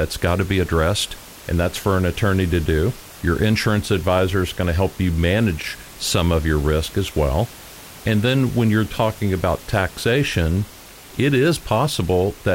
that's got to be addressed, and that's for an attorney to do. Your insurance advisor is going to help you manage some of your risk as well. And then when you're talking about taxation, it is possible that